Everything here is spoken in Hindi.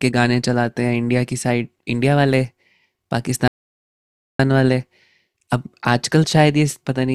के गाने चलाते हैं इंडिया की साइड इंडिया वाले पाकिस्तान वाले अब आजकल शायद ये पता